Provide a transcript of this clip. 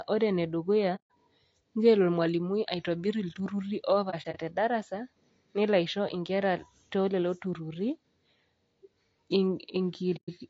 ore enedukuya , ncho elo ormwalimui aitobir iltururi opasha tedarasa, nelo aisho inkera tolelo inkili,